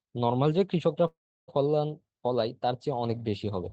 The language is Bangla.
নর্মাল যে কৃষকরা ফলন ফলায় তার চেয়ে অনেক বেশি হবে